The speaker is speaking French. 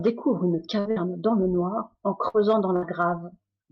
découvre une caverne dans le noir en creusant dans la Grave.